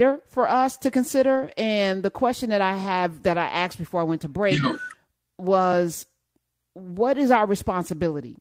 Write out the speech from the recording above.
for us to consider. And the question that I have that I asked before I went to break was what is our responsibility